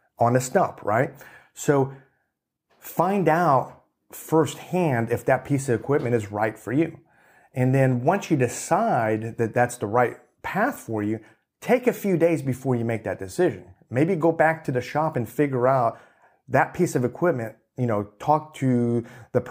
on a stump, right? So find out firsthand if that piece of equipment is right for you. And then once you decide that that's the right path for you, take a few days before you make that decision. Maybe go back to the shop and figure out that piece of equipment, you know, talk to the